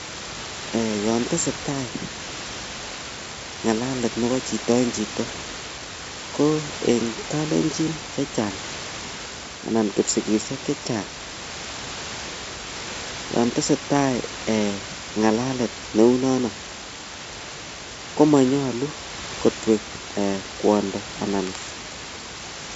yon tesetai ngalalet nebo chito en chito ko en kalenjin chechang anan kisigisiek chechang yontesetai ngalalet neu nano komonyolu kotuwek kwondo ana